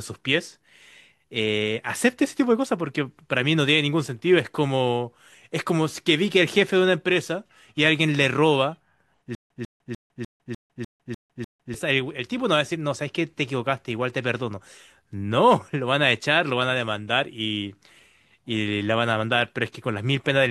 a sus pies, eh, acepte ese tipo de cosas porque para mí no tiene ningún sentido. Es como, es como si que Vic es el jefe de una empresa y alguien le roba, le empresa. El, el tipo no va a decir, no, sabes que te equivocaste, igual te perdono. No, lo van a echar, lo van a demandar y, y la van a mandar, pero es que con las mil penas del